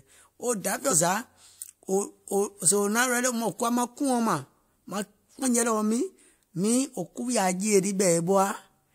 Wo dafɛ̀ɛ̀ɔ zȧ ò ò sèè wo naȧŋ ready wò kuwa maŋ kuȧuŋ mȧŋ, maŋ kuȧŋ nyɛlɛ̀ɛ̀uŋ miiŋ miŋ wò kuwiȧ e jèì ɓɛ̀ɛ̀ ɓoa,